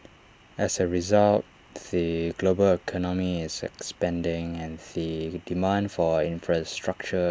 as A result the global economy is expanding and the demand for infrastructure